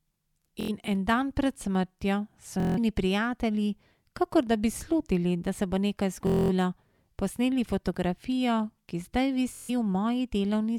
en dan pred smrtjo so njeni prijatelji, kakor da bi slutili, da se bo nekaj zgodilo, posneli fotografijo, ki zdaj visi v moji delovni